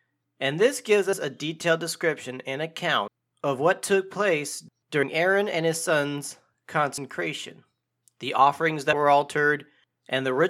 and this gives us a detailed description and account of what took place during Aaron and his sons' consecration, the offerings that were altered, and the